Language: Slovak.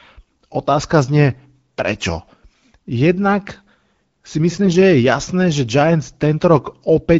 Otázka znie prečo. Jednak si myslím, že je jasné, že Giants tento rok opäť